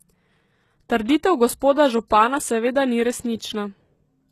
Trditev gospoda župana seveda ni resnična.